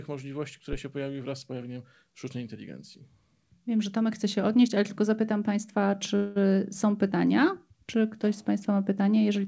możliwości, które się pojawiły wraz z pojawieniem sztucznej inteligencji. Wiem, że Tomek chce się odnieść, ale tylko zapytam Państwa, czy są pytania? Czy ktoś z Państwa ma pytanie? Jeżeli